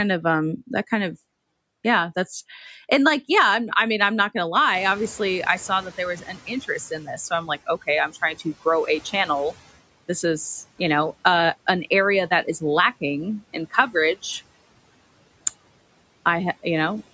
kind of um that kind of yeah, that's and like yeah, I'm, I mean I'm not going to lie. Obviously, I saw that there was an interest in this. So I'm like, okay, I'm trying to grow a channel. This is, you know, uh an area that is lacking in coverage. I, you know,